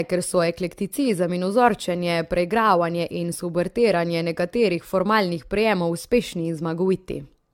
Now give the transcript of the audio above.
ker so eklekticizem in vzorčenje, preigravanje in subvertiranje nekaterih formalnih prijemov uspešni in zmagoviti.